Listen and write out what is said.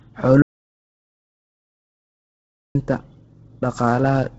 Xooluhu horumarinta dhaqaalaha